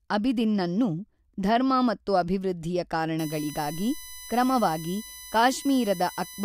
ಜ಼ೈನ್-ಉಲ್-ಅಬಿದಿನ್‌ನನ್ನು ಧರ್ಮ ಮತ್ತು ಅಭಿವೃದ್ಧಿಯ ಕಾರಣಗಳಿಗಾಗಿ, ಕ್ರಮವಾಗಿ, ಕಾಶ್ಮೀರದ ಅಕ್ಬರ್